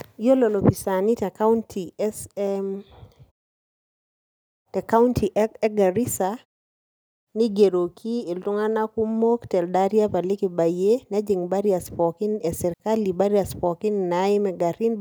Yiolo lopisaani te county ,e te county e Garissa, nigeroki iltung'anak kumok telde ari apa likibayie , nejing barriers pookin e sirkali, barriers pookin naim ingarrin,